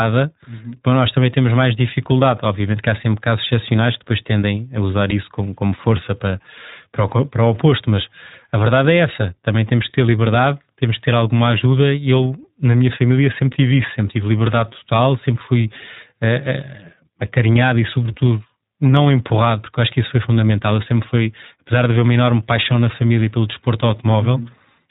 uhum. nós também temos mais dificuldade. Obviamente que há sempre casos excepcionais que depois tendem a usar isso como, como força para, para o, para, o, oposto. Mas a verdade é essa. Também temos que ter liberdade, temos que ter alguma ajuda. E eu, na minha família, sempre tive isso. Sempre tive liberdade total, sempre fui eh, eh, acarinhado e, sobretudo, não empurrado, porque eu acho que isso foi fundamental. Eu sempre fui, apesar de haver uma enorme paixão na família pelo desporto automóvel